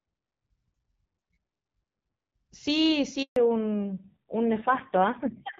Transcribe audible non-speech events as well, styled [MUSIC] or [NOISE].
Sí, sí, un, un nefasto, ¿ah? [LAUGHS]